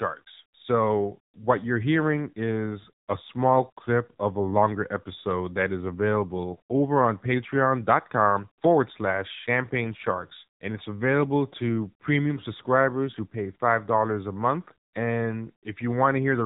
Sharks. So, what you're hearing is a small clip of a longer episode that is available over on patreon.com forward slash champagne sharks. And it's available to premium subscribers who pay $5 a month and if you want to hear the